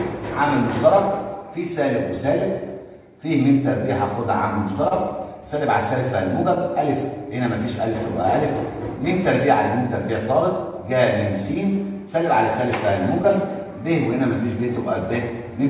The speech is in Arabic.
عامل مشترك في سالب وسالب في ميم تربيع هاخدها عامل مشترك سالب على السالب الموجب الف هنا مفيش الف تبقى الف ميم تربيع على ميم تربيع طارد جا ميم س سالب على سالب الموجب ب وهنا مفيش ب تبقى ب ميم